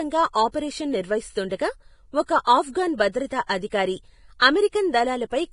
operation నిర్వహిస్తుండగా ఒక Afghan భద్రతా అధికారి అమెరికన్ దళాలపై